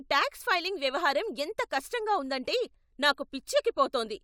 Talks filing వ్యవహారం ఎంత కష్టంగా ఉందంటే, నాకు పిచ్చెక్కి పోతోంది!